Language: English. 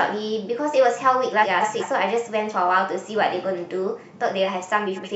shortly because it was hell week last week ah so I just went for a while to see what they gonna do thought they will have some briefing